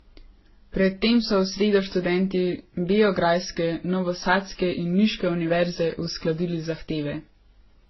Pred tem so v sredo študenti beograjske, novosadske in niške univerze uskladili zahteve.